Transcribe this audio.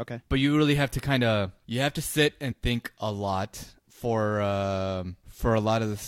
okay, but you really have to kind of you have to sit and think a lot for um, for a lot of the